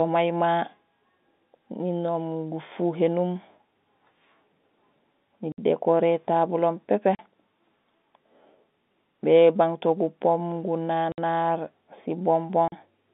may maa, ninomul gufuhénum, nidékoré étabuloom pépé. Bébang to gu pomme, gunanar, si bonbon,